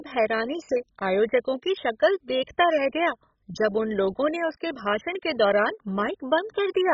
हैरानी से आयोजकों की शक्ल देखता रह गया जब उन लोगों ने उसके भाषण के दौरान माइक बंद कर दिया।